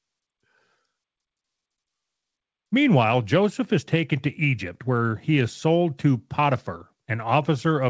Meanwhile, Joseph is taken to Egypt, where he is sold to Potiphar, an officer of